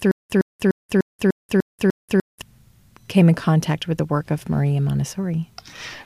came in contact with the work of Maria Montessori.